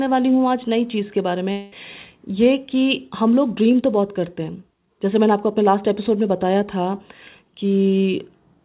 वाली हूं आज नई चीज़ के बारे में ये कि हम लोग ड्रीम तो बहुत करते हैं जैसे मैंने आपको अपने लास्ट एपिसोड में बताया था कि